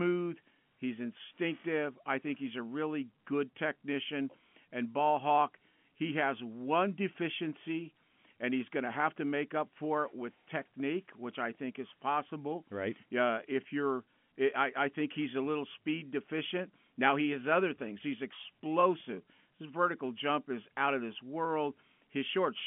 smooth. He's instinctive. I think he's a really good technician and ball hawk. He has one deficiency, and he's going to have to make up for it with technique, which I think is possible. Right. Yeah. Uh, if you're it, I, I think he's a little speed deficient. Now he has other things. He's explosive. His vertical jump is out of this world. His short